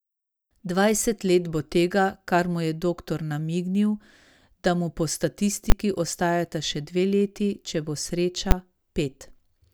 Dvajset let bo tega, kar mu je doktor namignil, da mu po statistiki ostajata še dve leti, če bo sreča, pet.